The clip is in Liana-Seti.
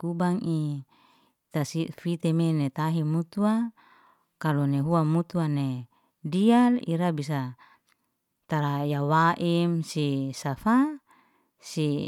ei tasef fitimeni tahe mutwa. Kalau nihua mutwa ne diyal, ira bisa tara ya waim si safa si